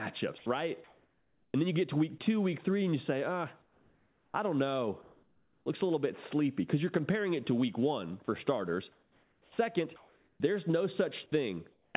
matchups, right? And then you get to week two, week three, and you say, ah, I don't know. Looks a little bit sleepy because you're comparing it to week one for starters. Second, there's no such thing